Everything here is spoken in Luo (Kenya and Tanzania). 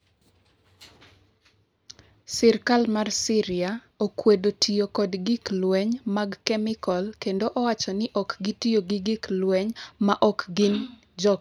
Sirkal mar Syria okwedo tiyo kod gik lweny mag kemikol kendo owacho ni ok otiyo gi gik lweny ma ok gin